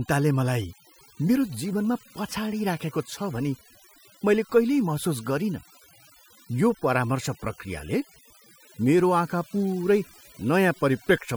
चिन्ताले मलाई मेरो जीवनमा पछाडि राखेको छ भनी मैले कहिल्यै महसुस गरिनँ। यो परामर्श प्रक्रियाले मेरो आँखा पुरै नयाँ परिप्रेक्ष्यमा